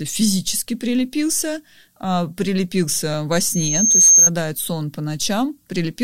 физически прилепился, а, прилепился во сне, то есть страдает сон по ночам, прилепился